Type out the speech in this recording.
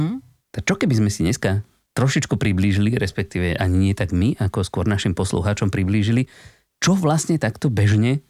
Tak čo keby sme si dneska trošičku priblížili, respektíve ani nie tak my, ako skôr našim poslucháčom priblížili, čo vlastne takto bežne